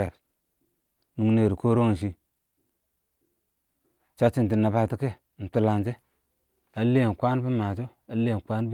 rɛb nʊng nɪyɛ dɪ kɔrənyɛ shɪ, səcchɪm dɪ nəbətɔꞌ kɛ, ɪng tʊləng shɛ ə lɛɛn kwəən bɪ məshɔ ə lɛɛn kwəən bɪ